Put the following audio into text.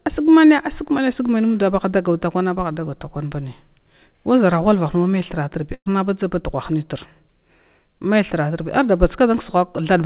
asgmana asgmana asgmana muda buha daguu baha dagau takwan bine, wa ʒara ghalvah mai thiva tri arna badʒaba dughah nitra mai thiva arbadʒgkadana thad ba